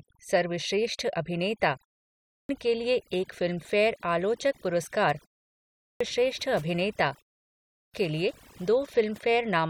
सर्वश्रेष्ठ अभिनेता, के लिए एक फ़िल्मफ़ेयर आलोचक पुरस्कार सर्वश्रेष्ठ अभिनेता, के लिए दो फ़िल्मफ़ेयर